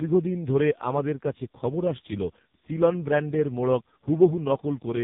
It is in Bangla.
‘দীর্ঘদিন ধরে আমাদের কাছে খবর আসছিল সিলন ব্র্যান্ডের মোড়ক হুবহু নকল করে